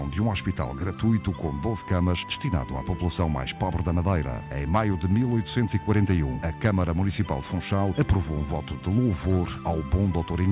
de um hospital gratuito com 12 camas destinado à população mais pobre da Madeira. Em maio de 1841, a Câmara Municipal de Funchal aprovou um voto de louvor ao bom doutor